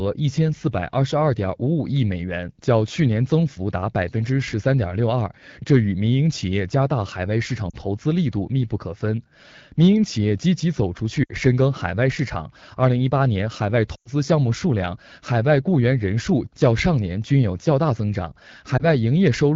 额一千四百二十二点五五亿美元，较去年增幅达百分之十三点六二。这与民营企业加大海外市场投资力度密不可分。民营企业积极走出去，深耕海外市场。二零一八年，海外投资项目数量、海外雇员人数较上年均有较大增长，海外营业收